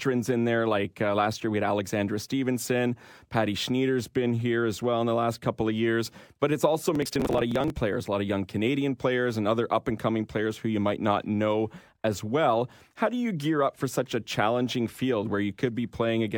veterans in there, like uh, last year we had Alexandra Stevenson, Patty Schnyder's been here as well in the last couple of years. But it's also mixed in with a lot of young players, a lot of young Canadian players, and other up and coming players who you might not know as well. How do you gear up for such a challenging field where you could be playing